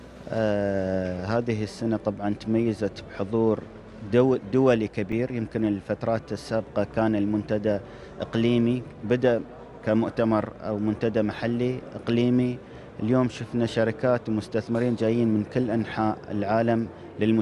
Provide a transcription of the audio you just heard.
أه هذه السنة طبعا تميزت بحضور دولي كبير يمكن الفترات السابقة كان المنتدى إقليمي بدأ كمؤتمر أو منتدى محلي إقليمي اليوم شفنا شركات ومستثمرين جايين من كل أنحاء العالم